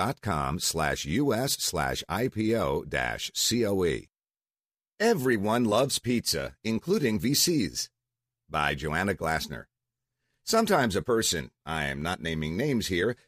Deloitte.com slash US slash IPO dash COE. Everyone Loves Pizza, including VCs, by Joanna Glasner. Sometimes a person, I am not naming names here,